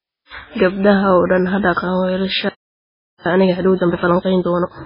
Gabadaha oo dan hadaqan waalishaa, anigaa hadoow danbe falanqeyn dono